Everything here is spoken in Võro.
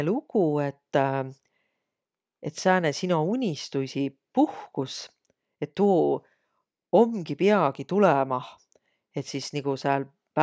lugu, et et sääne sino unistuisi puhkus, et tuu omgi pia tulõmah. Et sis nigu sääl